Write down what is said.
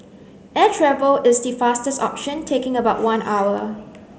air travel is the fastest option taking about one hour